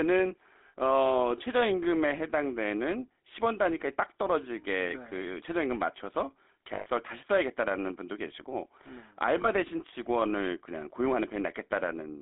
이제는 어, 최저임금에 해당되는 10원 단위까지 딱 떨어지게 네. 그 최저임금 맞춰서 계약서를 다시 써야겠다라는 분도 계시고 네. 알바 대신 직원을 그냥 고용하는 편이 낫겠다라는